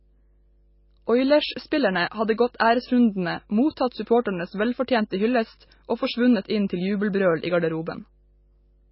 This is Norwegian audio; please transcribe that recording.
Oilers-spillerne hadde gått æresrundene, mottatt supporternes velfortjente hyllest og forsvunnet inn til jubelbrøl i garderoben.